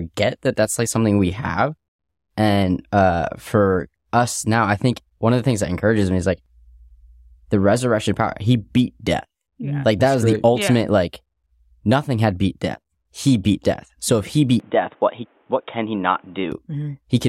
forget that that's like something we have and uh, for us now, I think one of the things that encourages me is like the resurrection power. He beat death. Yeah, like that was great. the ultimate. Yeah. Like nothing had beat death. He beat death. So if he beat death, what he what can he not do? Mm-hmm. He